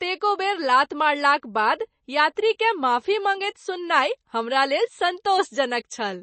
कतेको बेर लात मारलाक बाद यात्रीकेँ माफी माँगैत सुननाय हमरा लेल सन्तोषजनक छल।